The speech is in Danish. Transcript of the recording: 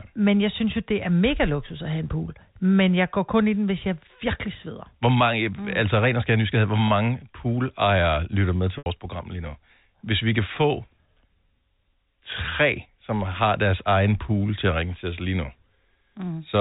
Men jeg synes jo, det er mega luksus at have en pool. Men jeg går kun i den, hvis jeg virkelig sveder. Hvor mange, mm. altså ren og skær nysgerrighed, hvor mange pool ejer lytter med til vores program lige nu? Hvis vi kan få tre, som har deres egen pool til at ringe til os lige nu, mm. så,